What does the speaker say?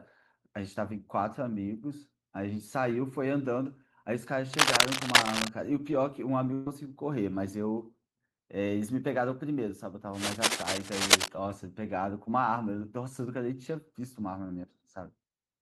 a gente tava em quatro amigos, a gente saiu, foi andando, aí os caras chegaram com uma arma, cara. E o pior é que um amigo conseguiu correr, mas eu, é, eles me pegaram primeiro, sabe? Eu tava mais atrás, aí, nossa, pegaram com uma arma. Eu- Nossa, eu nunca nem tinha visto uma arma na minha vida, sabe?